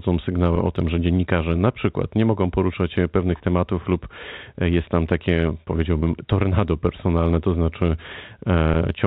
sygnały o tym, że dziennikarze na przykład nie mogą poruszać pewnych tematów lub jest tam takie, powiedziałbym, tornado personalne, to znaczy